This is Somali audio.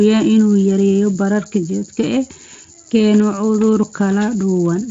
caawiyaa in uu yareeyo bararka jidhka ee keena cudurro kala duwan.